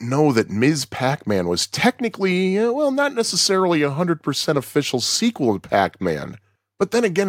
know that Ms. Pac Man was technically, uh, well, not necessarily a 100% official sequel to Pac Man. But then again,